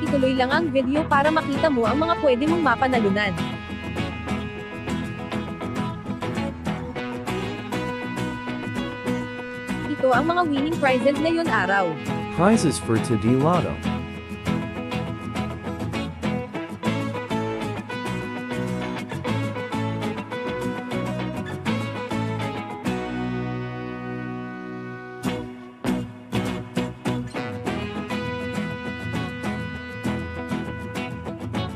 Ituloy lang ang video para makita mo ang mga pwede mong mapanalunan. Ito ang mga winning prizes ngayon araw. Prizes for Today Lotto